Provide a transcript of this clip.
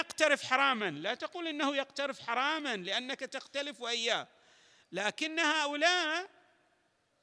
يقترف حراما لا تقول انه يقترف حراما لانك تختلف واياه لكن هؤلاء